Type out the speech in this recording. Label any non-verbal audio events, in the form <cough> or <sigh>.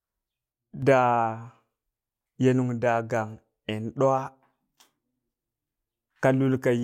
Da ye nung dagan in ɗwa <noise> ka lulka